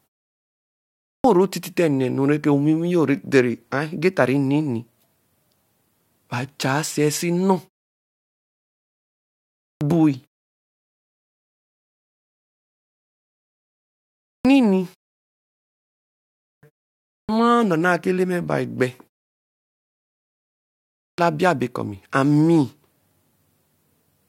no-otititɛ nne enu nɛ ewiwi-yo rɛdcri-a egeta ri-ninini baa chaa siɛ si nɔ, bui. nini damɔɔ onana oku Eleme bai gbɛ. lalabia bɛ kɔ ami